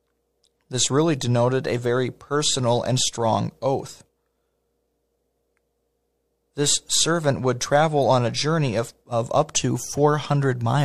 This really denoted a very personal and strong oath. This servant would travel on a journey of, of up to 400